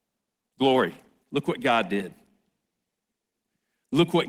Glory. Look what God did. Look what